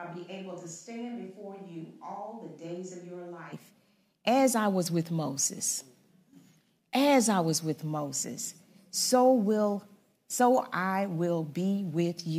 be able to stand before you all the days of your life, as I was with Moses. As I was with Moses, so will so I will be with